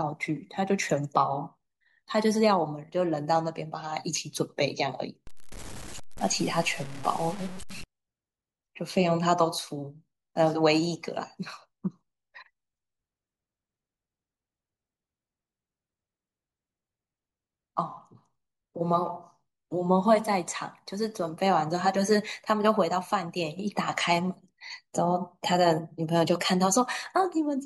道具，他就全包，他就是要我们就人到那边帮他一起准备这样而已，那其他全包了，就费用他都出，呃，唯一一个啦。哦，我们我们会在场，就是准备完之后，他就是他们就回到饭店，一打开门，然后他的女朋友就看到说：“啊，你们